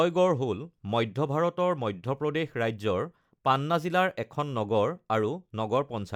অজয়গড় হ'ল মধ্য ভাৰতৰ মধ্য প্ৰদেশ ৰাজ্যৰ পান্না জিলাৰ এখন নগৰ আৰু নগৰ পঞ্চায়ত।